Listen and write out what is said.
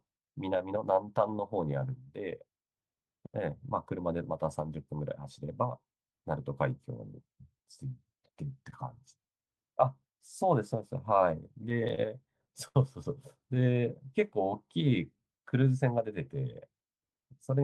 南の南端の方にあるんで、ええ、まあ車でまた30分ぐらい走れば、鳴門海峡に着いてって感じ。あ、そうです、そうです。はい。で、そうそうそう。で、結構大きいクルーズ船が出てて、それ